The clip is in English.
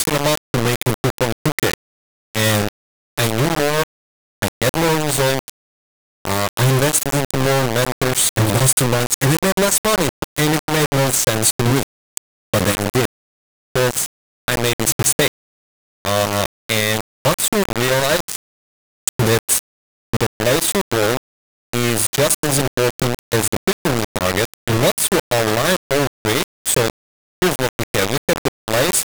in a month to making 2.2K. And I knew more, I had more results, uh, I invested into more mentors and masterminds and I made less money and it made no sense to me. But then it did because I made this mistake. Uh, and once you realize that the place you go is just as important as the people you target, and once you align all three, so here's what we have we have the place